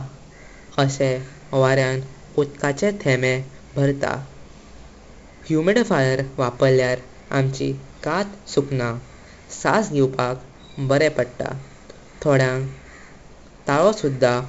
अशे वाऱ्यांउडुकाचे थेमे भरता। ह्युमिडिफायर वापरल्यार आमचे कांत सुखना, सास घेवपाक बारें पडता। थोडयांग तारों सुद्दा